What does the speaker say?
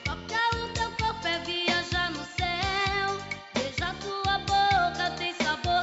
Toca o teu corpo é viajar no céu, beijar tua boca tem